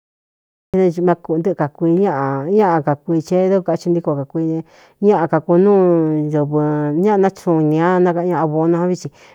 ti nemá kuꞌntɨ́ꞌɨ kakuii ñ ñáꞌa kakui chi e dókaxɨ ntíko kākui ne ñaꞌa kaku núu dɨvɨ ñaꞌa nátsuun nī a nakaꞌan ñaꞌa bono ján vi tsi